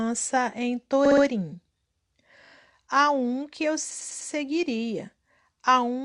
em Thorin. Há um que eu seguiria, há um